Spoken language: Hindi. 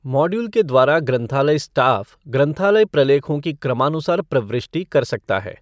मॉड्यूल के द्वारा ग्रंथालय स्टाफ़ ग्रंथालय प्रलेखों की क्रमानुसार प्रवृिष्टि कर सकता है ।